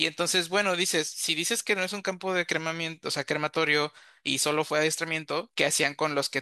Y entonces, bueno, dices, si dices que no es un campo de cremamiento, o sea, crematorio, y solo fue adiestramiento que hacían con los que